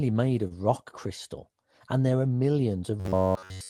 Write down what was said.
made of rock crystal, and there are millions of rock crystals